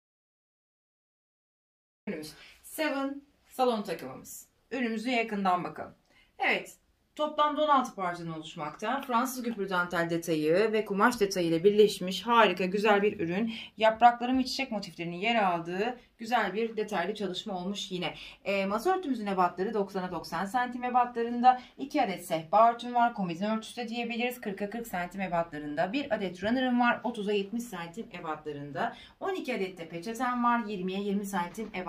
ürünümüz Seven salon takımımız. Ürünümüzü yakından bakalım. Evet Toplamda 16 parçadan oluşmakta. Fransız güpür dantel detayı ve kumaş detayı ile birleşmiş harika güzel bir ürün. Yaprakların ve çiçek motiflerinin yer aldığı güzel bir detaylı çalışma olmuş yine. E, masa örtümüzün ebatları 90'a 90 cm ebatlarında. 2 adet sehpa örtüm var. Komizin örtüsü de diyebiliriz. 40'a 40 cm ebatlarında. 1 adet runner'ım var. 30'a 70 cm ebatlarında. 12 adet de peçetem var. 20'ye 20 cm